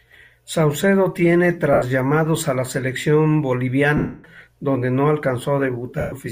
Saucedo tiene tras llamados a la Selección boliviana, donde no alcanzó a debutar